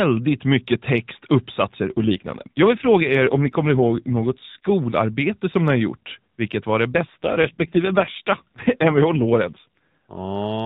väldigt mycket text, uppsatser och liknande. Jag vill fråga er om ni kommer ihåg något skolarbete som ni har gjort? Vilket var det bästa respektive värsta? Mvh Lorentz. Oh.